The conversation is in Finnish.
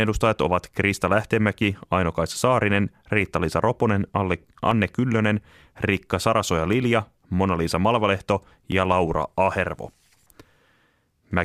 edustajat ovat Krista Lähtemäki, aino Saarinen, Riitta-Liisa Roponen, Anne Kyllönen, Rikka Sarasoja Lilja, Mona-Liisa Malvalehto ja Laura Ahervo.